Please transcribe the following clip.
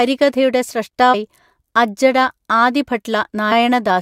ഹരികഥയുടെ സ്രഷ്ടാവായി അജ്ജട ആദിഭട്ട്ല നാരായണ ദാസ്